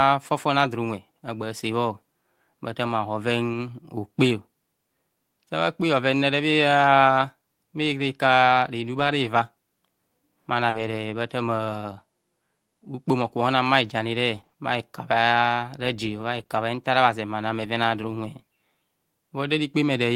fofone a'do nunwe agba bha se bho bha tama bhoven hokpe sabh akpe bhovene bha ikarika renub ara iva bhanabhere bha tama ukpom oko na bha hijani re bha hekabhe araje bha heka bhe ntara bha zen bhana don unwe, bhodarikpem ede